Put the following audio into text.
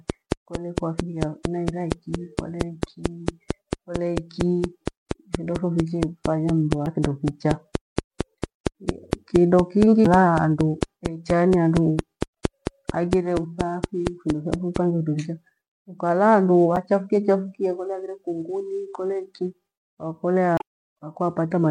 kole kwafikilia naira, iki kole iki, kole iki vindo fyofichafanya mru kindokicha kindokingi kwalaa handu ni hecha. Handu haghire uthafi yani handu kindo fyafo kupangie kindo kicha, ukalaa handu hachafuki echafukie kole haghire kunguri kole ika kwakolea kwapata